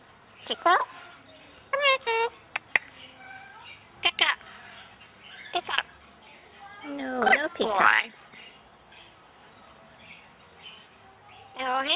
She quote. Peacock. Peacock. No, Good oh, no peacock. Boy. No, he's